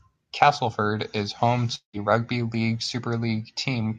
Castleford is home to rugby league Super League team